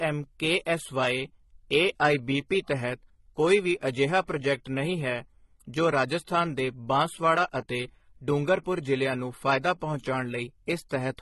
M K S Y A I B P ਤਹਿਤ ਕੋਈ ਵੀ ਅਜਿਹਾ ਪ੍ਰਾਜੈਕਟ ਨਹੀਂ ਹੈ, ਜੋ ਰਾਜਸਥਾਨ ਦੇ ਬਾਂਸਵਾੜਾ ਅਤੇ ਡੂੰਗਰਪੁਰ ਜ਼ਿਲਿਆਂ ਨੂੰ ਫਾਇਦਾ ਪਹੁੰਚਾਉਣ ਲਈ ਇਸ ਤਹਿਤ